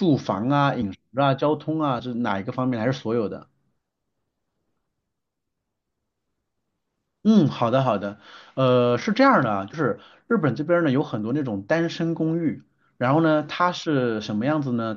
住房啊、饮食啊、交通啊，这哪一个方面，还是所有的？嗯，好的好的，呃，是这样的啊，就是日本这边儿呢有很多那种单身公寓，然后呢它是什么样子呢？